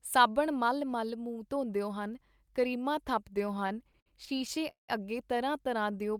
ਸਾਬਣ ਮੱਲ-ਮੱਲ ਮੂੰਹ ਧੋਂਦੇ ਹਨ, ਕਰੀਮਾਂ ਥੱਪਦਿਓ ਹਨ, ਸ਼ੀਸ਼ੇ ਅਗੇ ਤਰ੍ਹਾਂ ਤਰ੍ਹਾਂ ਦੇ